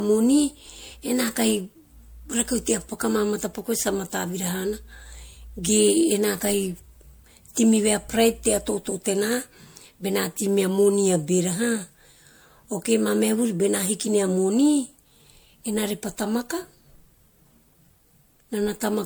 moni, ena kahi, rakeu tea paku ama matapaku vai sa mata vira hana ge ena kahi tei me ve a pride tea toto tena bena tei mea moni a bera huhh. Okay mameha vuri bena hiki nea moni ena repa tamaka, nana tamaka